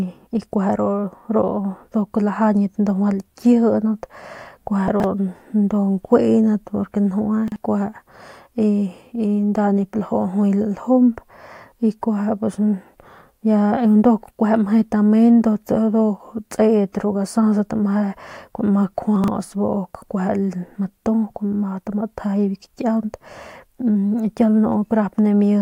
y kueje ru ru doc lajañyit lkijinat porque njue kueje y nda nip ljuu jui laljump y kueje y ya kueje nduk meje kuanma kjuajauts bu uk matu ma gatjay biu kakiaunt kiau lanu karap nami